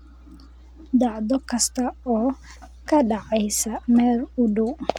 dhacdo kasta oo ka dhacaysa meel u dhow